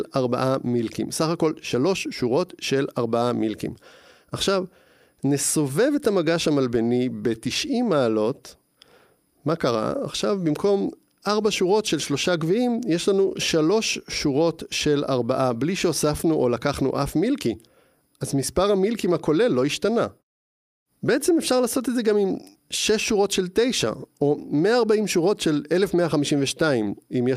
ארבעה מילקים. סך הכל שלוש שורות של ארבעה מילקים. עכשיו, נסובב את המגש המלבני ב-90 מעלות, מה קרה? עכשיו במקום ארבע שורות של שלושה גביעים, יש לנו שלוש שורות של ארבעה, בלי שהוספנו או לקחנו אף מילקי. אז מספר המילקים הכולל לא השתנה. בעצם אפשר לעשות את זה גם עם 6 שורות של 9, או 140 שורות של 1152, אם יש